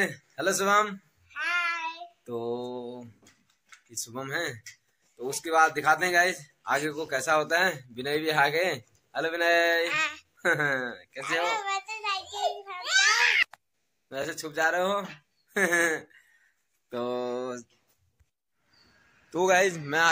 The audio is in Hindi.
हेलो शुभम तो कि शुभम है तो उसके बाद दिखाते हैं गाइज आगे को कैसा होता है विनय भी आ गए हेलो विनय कैसे हो वैसे छुप जा रहे हो तो तो गाइज मैं आ